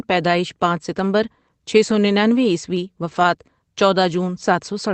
پیدائش پانچ ستمبر چھ سو ننانوے عیسوی وفات چودہ جون ساتھ سو سٹرسٹھ